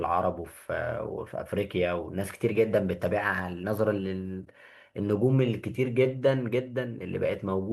العرب وفي آه، وفي افريقيا وناس كتير جدا بتتابعها نظرا للنجوم الكتير جدا جدا اللي بقت